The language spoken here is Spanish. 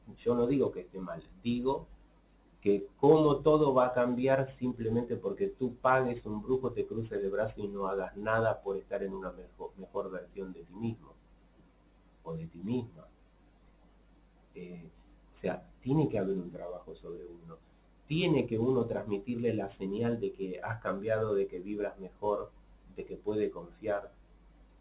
Yo no digo que esté mal, digo que cómo todo va a cambiar simplemente porque tú pagues un brujo, te cruces de brazo y no hagas nada por estar en una mejor, versión de ti mismo o de ti misma. Eh, o sea, tiene que haber un trabajo sobre uno tiene que uno transmitirle la señal de que has cambiado, de que vibras mejor, de que puede confiar.